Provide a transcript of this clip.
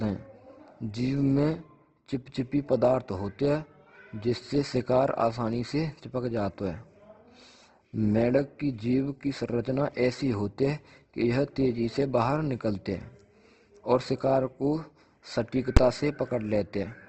hai. Jeev mein chip- chipe padaarath hoat hain. Jisee shikaar aasaani se chipak jaat hai Maidam kee jeb kee rachana aisee hotee hai ki ye tejee se baahar nikalate hain. Aur shikaar ko sateekta se pakad lete hain.